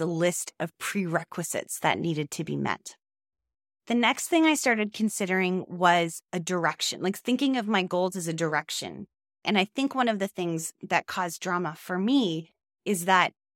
a list of prerequisites that needed to be met the next thing I started considering was a direction, like thinking of my goals as a direction. And I think one of the things that caused drama for me is that